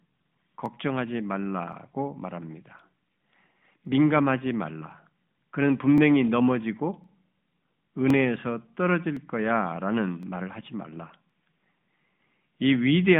걱정하지 말라고 말합니다. 민감하지 말라. 그는 분명히 넘어지고 은혜에서 떨어질 거야 라는 말을 하지 말라. 이 위대한